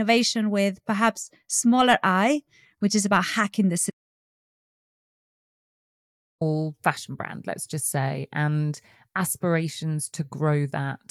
innovation with perhaps smaller I, which is about hacking the small fashion brand, let's just say, and aspirations to grow that,